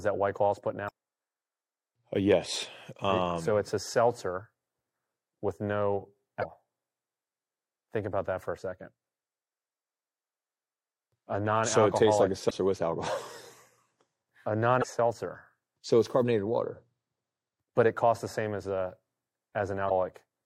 that White is putting Uh, yes. Um, so it's a seltzer with no alcohol. Think about that for a second. A non So it tastes like a seltzer with alcohol. a non seltzer. So it's carbonated water but it costs the same as a as an alcoholic